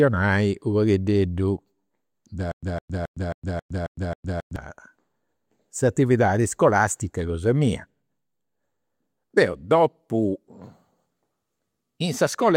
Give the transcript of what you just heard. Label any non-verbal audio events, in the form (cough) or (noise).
chistionai u' paghededdu de (hesitation) s'atividadi scolastica cosa mia. Deu dopu, in sa iscola